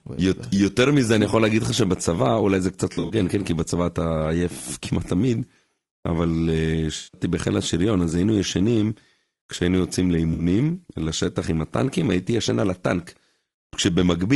יותר מזה, אני יכול להגיד לך שבצבא, אולי זה קצת לא הוגן, כן? כי בצבא אתה עייף כמעט תמיד, אבל אה, שירתתי בחיל השריון, אז היינו ישנים, כשהיינו יוצאים לאימונים, לשטח עם הטנקים, הייתי ישן על הטנק. כשבמקביל